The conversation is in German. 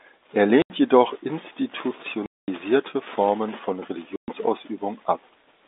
Er lehnt jedoch institutionalisierte Formen von Religionsausübung ab.